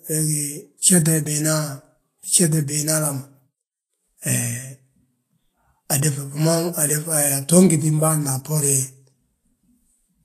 bjete, bjete bina alama, he a btoon gítim bâan ma